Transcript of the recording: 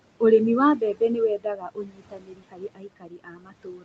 ūrīmi wa mbembe nīwendaga ūnyitanīrī harī aikari a matūra